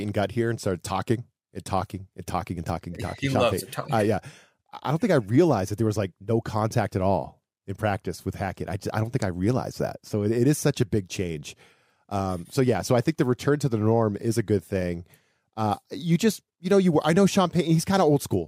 got here and started talking and talking and talking and talking and talking. He Sean loves Payton. Uh, yeah. I don't think I realized that there was like no contact at all in practice with Hackett. I, just, I don't think I realized that. So it, it is such a big change. Um, so yeah, so I think the return to the norm is a good thing. Uh, you just, you know, you were I know Sean Payton, he's kind of old school,